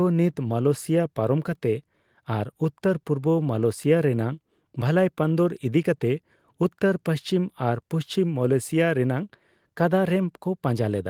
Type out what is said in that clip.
ᱱᱤᱛ ᱢᱟᱞᱚᱭᱮᱥᱤᱭᱟ ᱯᱟᱨᱚᱢ ᱠᱟᱛᱮ ᱟᱨ ᱩᱛᱛᱚᱨᱼᱯᱩᱨᱵᱚ ᱢᱟᱞᱚᱭᱮᱥᱤᱟ ᱨᱮᱱᱟᱜ ᱵᱷᱟᱞᱟᱭᱯᱟᱱᱫᱩᱨ ᱤᱫᱤ ᱠᱟᱛᱮ, ᱩᱛᱛᱚᱨᱼᱯᱩᱪᱷᱤᱢ ᱟᱨ ᱯᱩᱪᱷᱤᱢ ᱢᱟᱞᱚᱭᱮᱥᱤᱭᱟ ᱨᱮᱱᱟᱜ ᱠᱟᱫᱟᱨᱮᱢ ᱠᱚ ᱯᱟᱸᱡᱟ ᱞᱮᱫᱟ